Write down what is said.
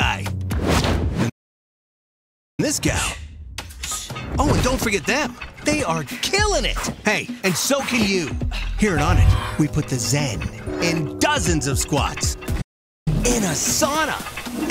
guy. And this gal. Oh, and don't forget them. They are killing it. Hey, and so can you. Here at Onnit, we put the Zen in dozens of squats, in a sauna,